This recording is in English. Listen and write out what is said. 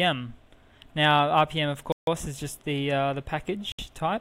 Now RPM of course is just the uh, the package type